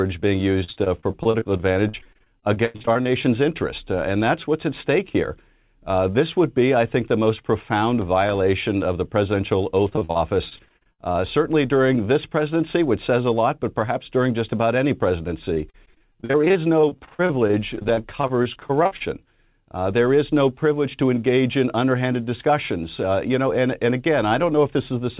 being used uh, for political advantage against our nation's interest. Uh, and that's what's at stake here. Uh, this would be, I think, the most profound violation of the presidential oath of office, uh, certainly during this presidency, which says a lot, but perhaps during just about any presidency. There is no privilege that covers corruption. Uh, there is no privilege to engage in underhanded discussions. Uh, you know, and, and again, I don't know if this is the